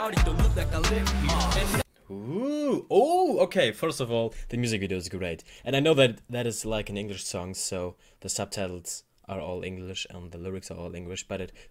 look like Ooh, oh, okay. First of all, the music video is great, and I know that that is like an English song, so the subtitles are all English and the lyrics are all English, but it